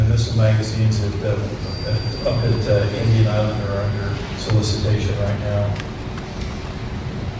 the missile magazines at, uh, at, up at uh, Indian Island are under solicitation right now.